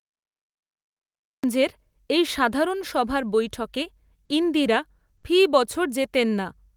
রাষ্ট্রপূঞ্জের এই সাধারণ সভার বৈঠকে, ইন্দিরা, ফি বছর যেতেন না